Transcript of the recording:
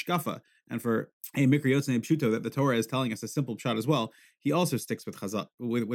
Hashkafa and for a Mikriyotzne Pshuto that the Torah is telling us a simple pshat as well, he also sticks with Chazal with, with